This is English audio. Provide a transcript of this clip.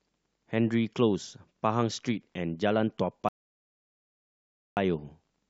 Hendry Close Pahang Street and Jalan Toa Payoh